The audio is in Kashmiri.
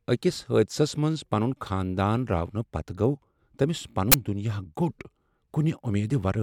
أکس حٲدثس منٛز پَنُن خاندان راونہٕ پتہٕ گو تٔمِس پنُن دُنیا گوٹ کُنہ امید روٚس